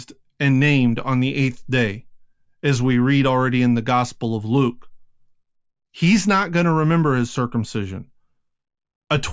and named on the eighth day, as we read already in the Gospel of Luke. He's not going to remember his circumcision. A